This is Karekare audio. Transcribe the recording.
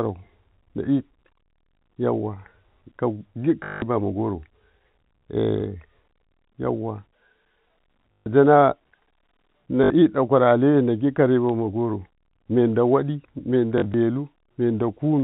naidakworo gi ka ribama goro midawadi midadelu midakunu